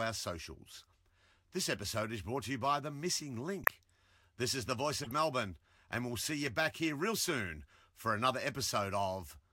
our socials. This episode is brought to you by The Missing Link. This is the voice of Melbourne, and we'll see you back here real soon for another episode of